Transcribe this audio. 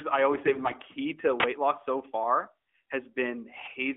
I always say my key to weight loss so far has been hazelnut